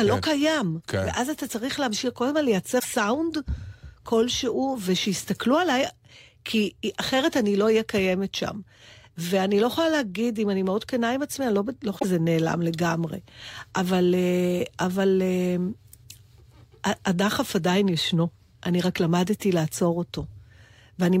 לא כן. קיים. כן. ואז אתה צריך להמשיך כל הזמן לייצר סאונד כלשהו, ושיסתכלו עליי, כי אחרת אני לא אהיה קיימת שם. ואני לא יכולה להגיד, אם אני מאוד כנה עם עצמי, אני לא, לא חושבת שזה נעלם לגמרי. אבל, אה, אבל אה, הדחף עדיין ישנו. אני רק למדתי לעצור אותו. ואני